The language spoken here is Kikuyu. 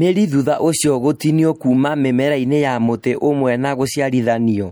mĩri thutha ũcio gũtinio kuuma mĩmera-inĩ ya mũtĩ ũmwe na gũciarithanio